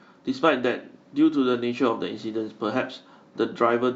despite that due to the nature of the incident perhaps the driver